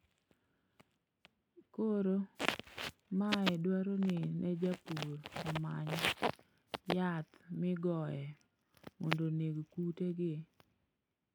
Koro mae dwaroni ne japur omany yath migoyo mondo oneg kutegi